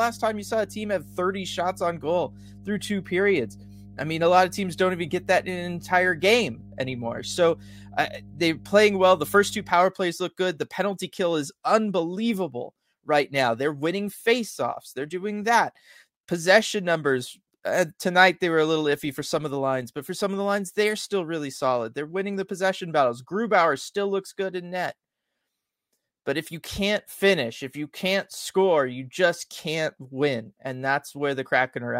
last time you saw a team have 30 shots on goal through two periods? I mean, a lot of teams don't even get that in an entire game anymore. So uh, they're playing well. The first two power plays look good. The penalty kill is unbelievable right now. They're winning faceoffs. They're doing that. Possession numbers uh, tonight they were a little iffy for some of the lines, but for some of the lines, they're still really solid. They're winning the possession battles. Grubauer still looks good in net. But if you can't finish, if you can't score, you just can't win, and that's where the Kraken are